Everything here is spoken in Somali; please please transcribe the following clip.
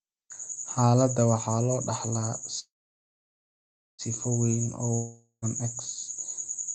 Xaaladda waxaa loo dhaxlaa sifo weyn oo xiran X